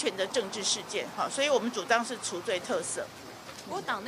全的政治事件。好，所以我们主张是除罪特色。不过党